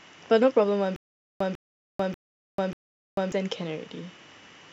but no problem one understand can already